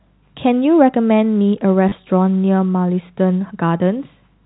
can you recommend me a restaurant near Mugliston Gardens